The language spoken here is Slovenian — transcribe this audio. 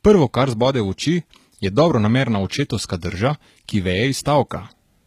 Prvo, kar zbode v oči, je dobronamerna očetovska drža, ki veje iz stavka.